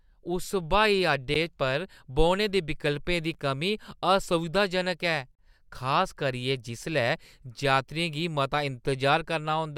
इस ब्हाई अड्डे पर बौह्‌ने दे विकल्पें दी कमी असुविधाजनक ऐ, खास करियै जिसलै यात्रियें गी मता इंतजार करना होंदा